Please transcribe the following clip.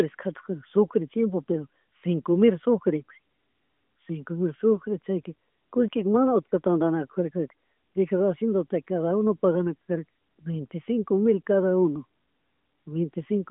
katuk karka sucre tiempo pero cinco mil sucrepish, cinco mil sucre chayka kushkika mana utka tandanakujarka Bejarano haciendataka cada uno paganan karka vente y cinco mil cada uno, vente y cino